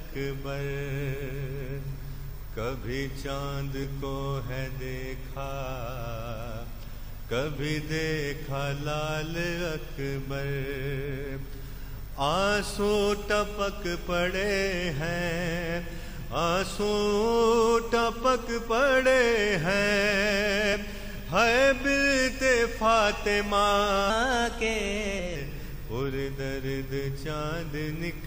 अकबर कभी चांद को है देखा कभी देखा लाल अकबर आंसू टपक पड़े हैं आंसू टपक पड़े हैं है बिलते फातिमा के उर दर्द चांद